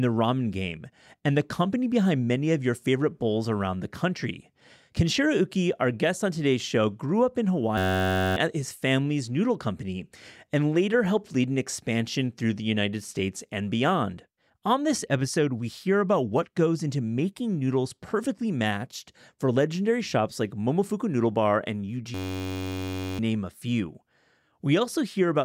the ramen game and the company behind many of your favorite bowls around the country. Kenshiro Uki, our guest on today's show, grew up in Hawaii at his family's noodle company and later helped lead an expansion through the United States and beyond. On this episode, we hear about what goes into making noodles perfectly matched for legendary shops like Momofuku Noodle Bar and Yuji name a few. We also hear about